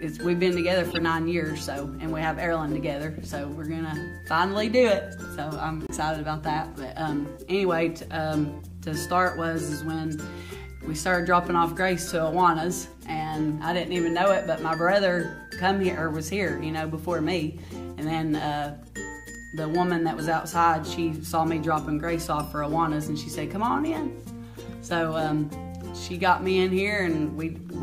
we've been together for nine years, so and we have Erlen together, so we're gonna finally do it. So I'm excited about that. But um, anyway, um, to start was is when we started dropping off Grace to Awana's, and I didn't even know it, but my brother come here or was here, you know, before me, and then. Uh, the woman that was outside, she saw me dropping Grace off for Awanas and she said, come on in. So um, she got me in here and we